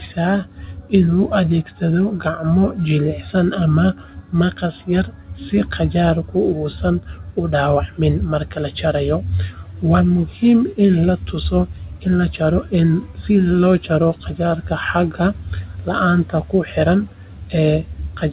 inuu adeegsado gacmo jilicsan ama maqas yar si qajaarka uusan u dhaawacmin marka la jarayo. Waa muhiim in la tuso in la jaro qeybta xagga laanta ku xiran ee qajaarka,